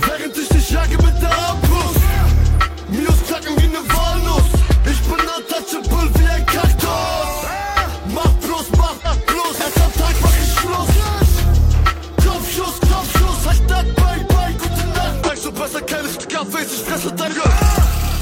Während ich dich jage mit der Armbrust Minus knacken wie ne Walnuss Ich bin untouchable wie ein Kaktus Mach bloß, mach Nacht bloß Erst am Tag mach ich Schluss Kopfschuss, Kopfschuss, Stadt Bye, bye, gute Nacht, zeigst du besser keine Scarface, ich fresse deine